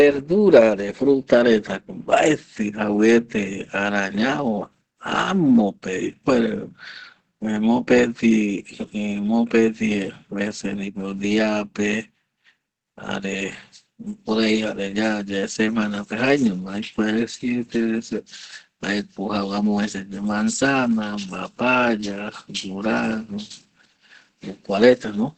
Verdura jare frutareta mbaeti jaureta ara ñavo amope ipuere ˂hesitation˃ mopeti vece por dia pe jare jukurei yara yae semana pe jaeñoma siete vece jaeko jau amovesepe mbapaya, manzana jare durazno jokua reta no.